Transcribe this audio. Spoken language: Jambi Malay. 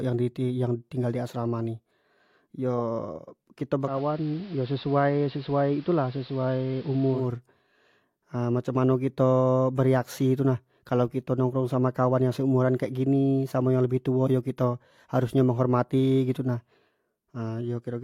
yang tinggal di asrama ni kito bekawan yo sesuai- sesuai itu lah sesuai umur, yo macam mano kito bereaksi gitu nah kalau kito nongkrong samo kawan seumuran kek gini samo yang lebih tuo kito harusnyo menghormati gitu nah, kiro-